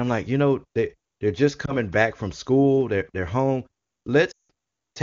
I'm like, you know, they they're just coming back from school, they're they're home. Let's